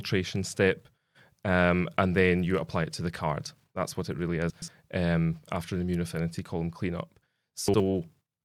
filtration step, um, and then you apply it to the card. That's what it really is um, after an immune affinity column cleanup. So